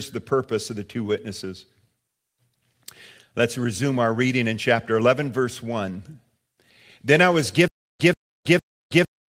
the purpose of the two witnesses. Let's resume our reading in chapter 11, verse 1. Then I was given like